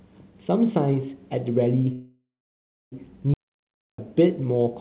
some signs at the rally needed bit more